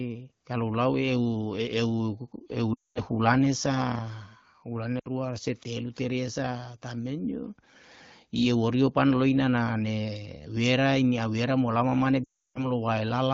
kalu lau ehu ehu hulane sa hulane rua se telu terie sa tam menio. ye worio pan loi nana ne wera ni a wera molama mane lo wae